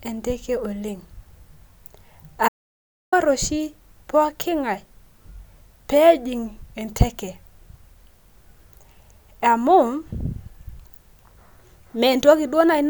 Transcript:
enteke oleng aa kengwar oshi pokki ngae pejing enteke amu mentoki